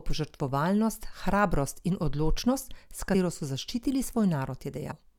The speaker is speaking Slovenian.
požrtvovalnost, hrabrost in odločnost, s katero so zaščitili svoj narod, je dejal.